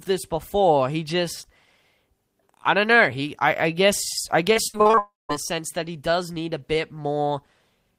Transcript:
this before. He just I don't know. He I, I guess I guess you are the sense that he does need a bit more